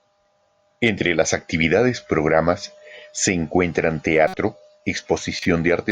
Entre las actividades programas se encuentran teatro, exposición de